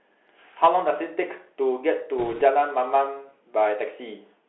How Long Does IT Take to get to Jalan Mamam By Taxi